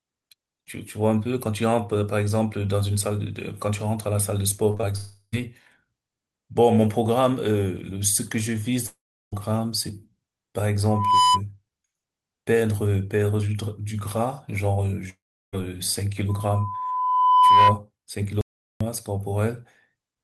Tu, tu vois un peu quand tu rentres par exemple dans une salle de, de- quand tu rentres à la salle de sport par exemple, dis bon mon programme, euh, le- ce que je vise programme, c'est par exemple euh, perdre, euh, perdre du, dra- du gras, genre euh, je euh, 5 kg, tu vois, cinq kilogrammes masse corporelle.